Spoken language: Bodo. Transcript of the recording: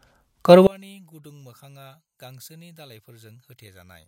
करवानि गुदुं मोखाङा गांसोनि दालायफोरजों होथे जानाय।